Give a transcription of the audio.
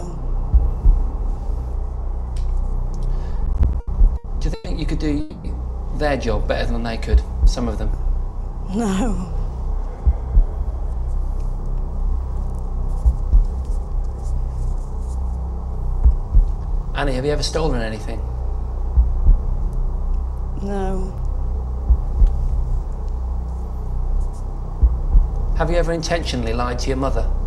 Do you think you could do their job better than they could, some of them? No. Annie, have you ever stolen anything? No. Have you ever intentionally lied to your mother?